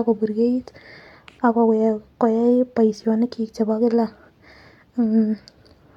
koburgeit abakoyai koyai boishonik chik chebonik chik chebo Kila mmh